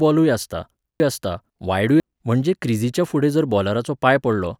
बॉलूय आसता, वायडूय आसतां म्हणजे क्रिजीच्या फुडें जर बॉलराचो पांय पडलो